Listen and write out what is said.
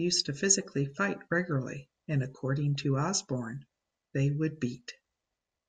used to physically fight regularly and, according to Osbourne, they would beat.